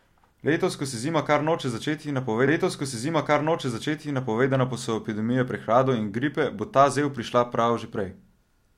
Letos, ko se zima kar noče začeti, napovedane pa so epidemije prehladov in gripe, bo ta zel prišla prav že prej.